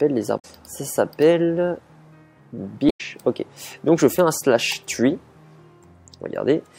les Ça s'appelle birch. Ok, donc je fais un slash tree. Regardez,